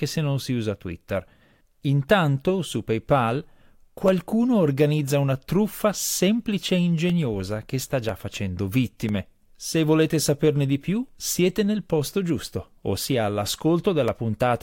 se non si usa Twitter. Intanto su PayPal qualcuno organizza una truffa semplice e ingegnosa che sta già facendo vittime. Se volete saperne di più, siete nel posto giusto, ossia all'ascolto della puntata